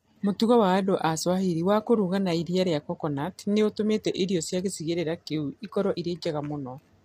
Mũtugo wa andũ a Swahili wa kũruga na iria rĩa coconut nĩ ũtũmĩte irio cia gĩcigĩrĩra kĩu ikorũo irĩ njega mũno.